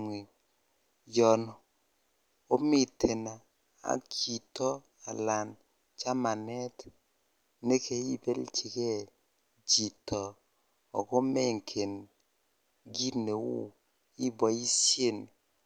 yoon omiten ak chito alaan chamanet nekebelchike chito ak ko mengen kiit neu iboishen